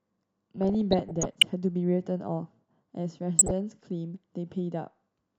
many bad debts had to be written off as residents claim they paid up